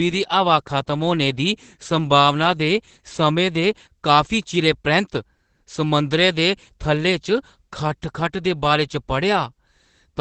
दी हवा खत्म होने संभावना दे समें दे काफी चिरै परैंत्त समुंदरै दे थल्ले च खटखट दे बारे च पढ़ेआ